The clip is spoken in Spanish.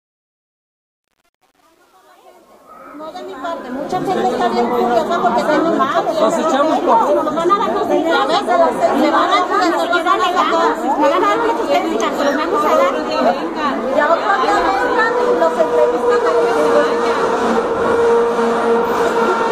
porque No de mi parte, mucha gente está bien curiosa porque tengo mal. Nos echamos van a van a no,